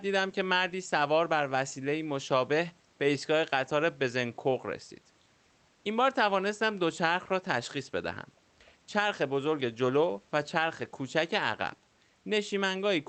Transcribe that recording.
دیدم که مردی سوار بر وسیله مشابه به ایستگاه قطار بزنکوغ رسید این بار توانستم دو چرخ را تشخیص بدهم چرخ بزرگ جلو و چرخ کوچک عقب نشیمنگای